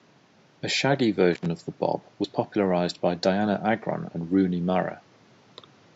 A shaggy version of the bob was popularized by Dianna Agron and Rooney Mara.